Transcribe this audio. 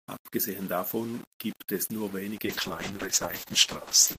Abgesehen davon gibt es nur wenige kleinere Seitenstraßen.